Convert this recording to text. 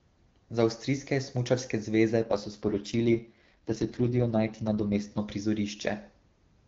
Z avstrijske smučarske zveze pa so sporočili, da se trudijo najti nadomestno prizorišče.